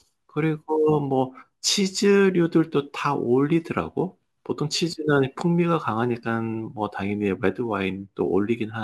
그리고 뭐 치즈류들도 다 어울리더라고. 보통 치즈는 풍미가 강하니까 뭐 당연히 레드 와인도 어울리긴